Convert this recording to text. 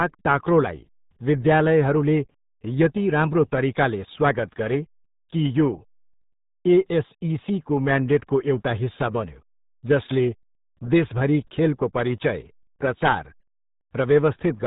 ताक्रोलाई विद्यालयहरूले यति राम्रो तरिकाले स्वागत गरे कि यो एएसइसीको म्यान्डेटको एउटा हिस्सा बन्यो जसले देशभरि खेलको परिचय, प्रचार र व्यवस्थित